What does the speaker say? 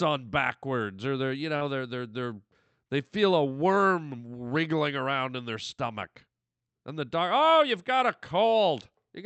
on backwards or they're, you know, they're, they're, they're, they feel a worm wriggling around in their stomach. And the dog, oh, you've got a cold. You